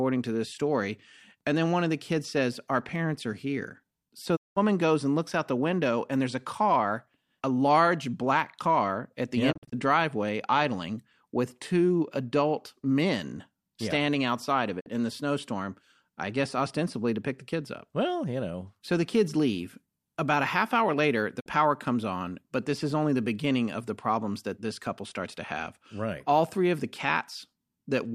according to this story. And then one of the kids says, Our parents are here. So woman goes and looks out the window, and there's a car, a large black car at the yeah. end of the driveway idling with two adult men yeah. standing outside of it in the snowstorm, I guess ostensibly to pick the kids up. Well, you know. So the kids leave. About a half hour later, the power comes on, but this is only the beginning of the problems that this couple starts to have. Right. All three of the cats that